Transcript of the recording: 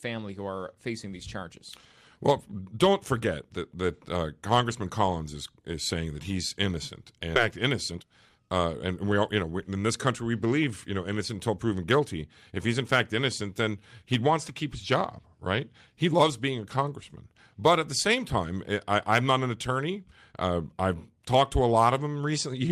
family who are facing these charges? Well, don't forget that that uh, Congressman Collins is is saying that he's innocent, and fact innocent, uh, and we are you know in this country we believe you know innocent until proven guilty. If he's in fact innocent, then he wants to keep his job right? He loves being a congressman. But at the same time, eh, I, am not an attorney. Uh, I've talked to a lot of them in recent